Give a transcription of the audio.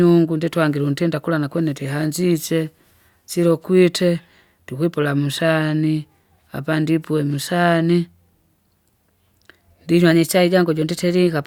inyungu nditwangire untinda kula nakwene tihanzize, silokwite, ndikwipula musahani, apandipue musahani. Ndinywa nichai jangu jonditeringa